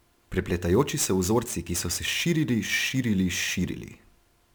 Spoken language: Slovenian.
Prepletajoči se vzorci, ki so se širili, širili, širili.